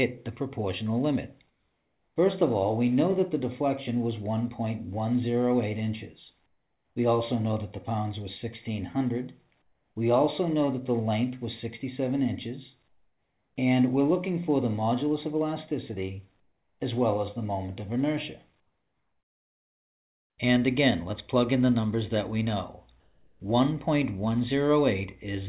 hit the proportional limit. First of all, we know that the deflection was 1.108 inches. We also know that the pounds was 1600. We also know that the length was 67 inches. And we're looking for the modulus of elasticity as well as the moment of inertia. And again, let's plug in the numbers that we know. 1.108 is